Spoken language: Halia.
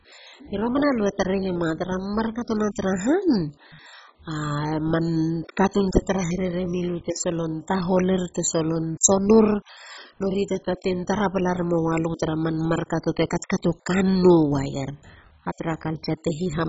tara markato tra han. man katun te tara here remilu te solon taholir. te solon tsonir. nori te tatein tara bala remowalu tara markato te katkato kannou waier